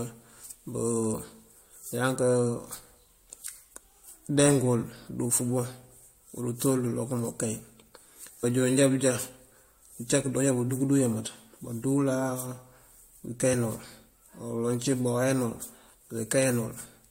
bañaan ká káandeng uwul dí úufúngoŋ, pur utol uwël okëëmáa unkáy. Bájoon jábúunjá ucak búko kundú këndú uyámaţ, báandúuwulaa búunkáyan uwul, aloŋ cí báwayanëwël, kíi káyan uwël.